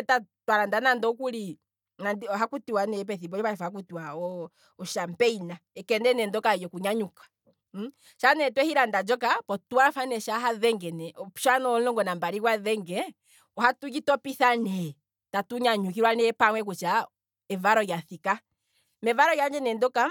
twa landa nande okuli, oha kutiwa pethimbo ndino lyopayife ohaku tiwa oshampeina, ekende nee ndoka lyoku nyanyukwa, sha ne twehi landa ndjoka, otwelve sha, shaa ne omulongo nambali gwa dhenge ohatu lyi topitha ne, tatu nyanyukilwane pamwe kutya, evalolyathika, mevalo lyandje ne ndoka,